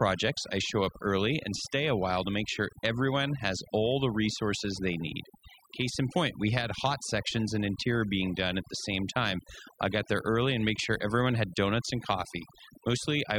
projects, I show up early and stay a while to make sure everyone has all the resources they need. Case in point, we had hot sections and interior being done at the same time. I got there early and make sure everyone had donuts and coffee. Mostly, I